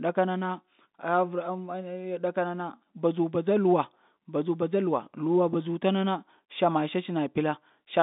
ɗaka na na ah am e ɗakana na badzu-badza luwa, badzu-badza luwa, luwa badzuta na na shama-sha sləna pəla